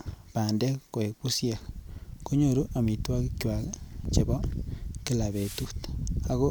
bandek koik bushek konyoru omitwikikywak chebo kila betut,